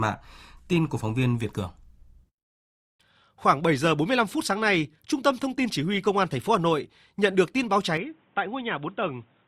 mạng. Tin của phóng viên Việt Cường. Khoảng 7 giờ 45 phút sáng nay, Trung tâm Thông tin Chỉ huy Công an thành phố Hà Nội nhận được tin báo cháy tại ngôi nhà 4 tầng,